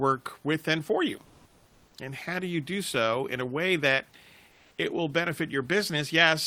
work with and for you? And how do you do so in a way that it will benefit your business, yes,